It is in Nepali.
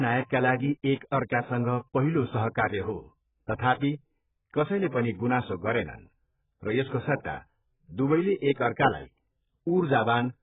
नायकका लागि एक अर्कासँग पहिलो सहकार्य हो, तथापि, कसैले पनि गुनासो गरेनन् र यसको सट्टा, दुवैले एक अर्कालाई ऊर्जावान्